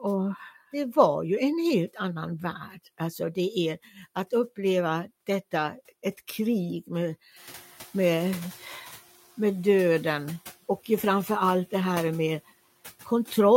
och det var ju en helt annan värld. Alltså det är att uppleva detta, ett krig med, med, med döden och framför allt det här med kontroll.